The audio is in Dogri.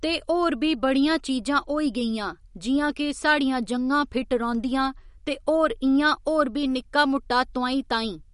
तो होर बी बड़ियां चीजां होई गेइयां जि'यां कि साढ़ियां ज'ङा फिट रौंह्‌दियां ते होर इ'यां होर बी निक्का मुट्टा तोहाईं ताहीं